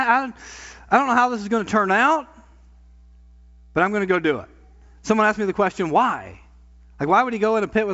I, I don't know how this is going to turn out but I'm going to go do it. Someone asked me the question, why? Like, why would he go in a pit with